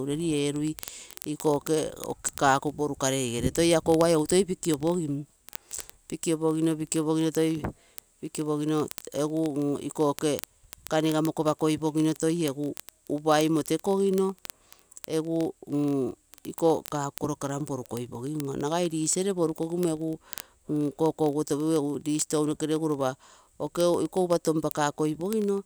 egu redi erui kaku porukarei ere. Toi ako oguai egu toi pikiopogim, pikiopogino, pikiopogino, toi, egu iko kaniga mokopakoipogino toi egu upai motekogino, egu kiko kaku koro karami porukoipogim, nagai dish ere porukogimo egu kokoguotopogigui. Dish tounoke regu ropa iko upa tonpakakoi pogino,